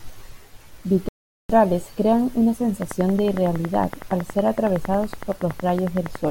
Vitrales crean una sensación de irrealidad al ser atravesados por los rayos del sol.